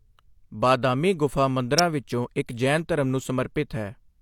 ਬਾਦਾਮੀ ਗੁਫਾ ਮੰਦਰਾਂ ਵਿੱਚੋਂ ਇੱਕ ਜੈਨ ਧਰਮ ਨੂੰ ਸਮਰਪਿਤ ਹੈ।